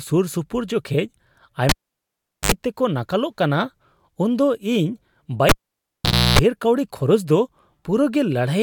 ᱥᱩᱨᱥᱩᱯᱩᱨ ᱡᱚᱠᱷᱮᱡ ᱟᱭᱢᱟ ᱨᱮᱸᱜᱮᱡ ᱛᱮᱠᱚ ᱱᱟᱠᱟᱞᱚᱜ ᱠᱟᱱᱟ ᱩᱱᱫᱚ ᱤᱧ ᱵᱟᱭᱤᱠ ᱰᱷᱮᱨ ᱠᱟᱹᱣᱰᱤ ᱠᱷᱚᱨᱚᱪ ᱫᱚ ᱯᱩᱨᱟᱹᱜᱮ ᱞᱟᱹᱲᱦᱟᱹᱭᱤᱧ